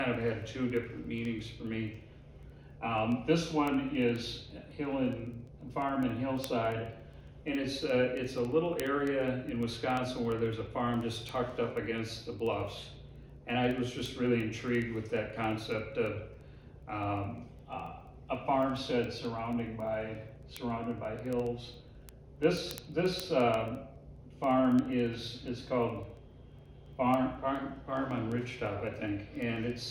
kind of had two different meanings for me. Um, this one is hill and farm and hillside. And it's a, uh, it's a little area in Wisconsin where there's a farm just tucked up against the bluffs. And I was just really intrigued with that concept of um, uh, a farmstead surrounding by surrounded by hills. This this uh, farm is is called farm farm, farm on Ridgetop, I think, and it's